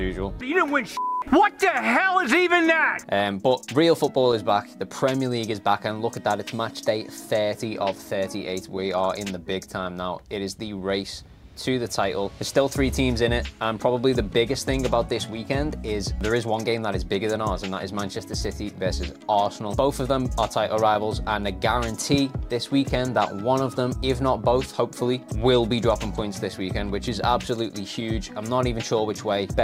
usual. You didn't win what the hell is even that? Um, but real football is back. The Premier League is back. And look at that. It's match day 30 of 38. We are in the big time now. It is the race to the title. There's still three teams in it, and probably the biggest thing about this weekend is there is one game that is bigger than ours, and that is Manchester City versus Arsenal. Both of them are title rivals, and the guarantee this weekend that one of them, if not both, hopefully, will be dropping points this weekend, which is absolutely huge. I'm not even sure which way